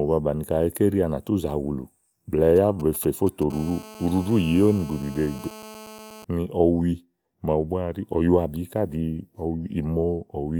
ba bàni. kayi ká elíì ánà tú zàa wúlù blɛ̀ɛ yá báa kɛ̀ fó tòo uɖuɖú, uɖuɖú zàyi ówò nì buɖìɖe ìgbèè, úni ɔwi màawu búá, ɔ̀yuábì ká ɖìi ìmoɔ̀wizà